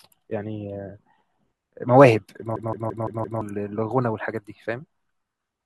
يعني آه، مواهب موهبه ال- الغنى والحاجات دي فاهم